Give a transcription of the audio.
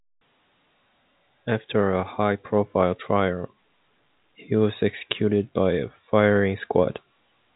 After a high-profile trial, he was executed by a firing squad.